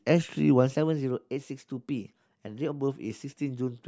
S three one seven zero eight six two P and date of birth is sixteen June